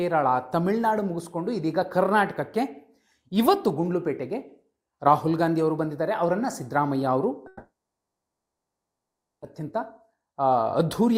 ಕೇರಳ ತಮಿಳುನಾಡು ಮುಗಿಸ್ಕೊಂಡು ಇದೀಗ ಕರ್ನಾಟಕಕ್ಕೆ ಇವತ್ತು ಗುಂಡ್ಲುಪೇಟೆಗೆ ರಾಹುಲ್ ಗಾಂಧಿ ಅವರು ಬಂದಿದ್ದಾರೆ ಅವರನ್ನು ಸಿದ್ದರಾಮಯ್ಯ ಅವರು ಅತ್ಯಂತ ಅದ್ಧೂರಿಯಾಗಿ